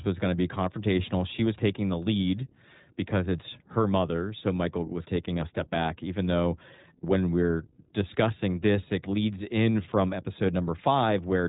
was going to be confrontational. She was taking the lead because it's her mother. So Michael was taking a step back, even though when we're discussing this, it leads in from episode number five, where